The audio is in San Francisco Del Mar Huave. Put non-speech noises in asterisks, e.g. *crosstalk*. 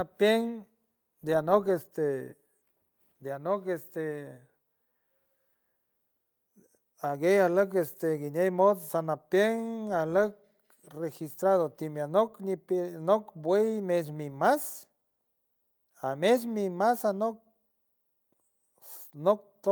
sanapient de anog este de, de anoc este de aguey acloc este guiñey moden samapien aslog *noise* registrado teamianot nipi noc buey meismi más amesmi más anoc, noc